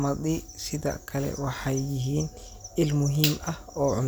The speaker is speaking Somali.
Qamadi sidaa kale waxay yihiin il muhiim ah oo cunto.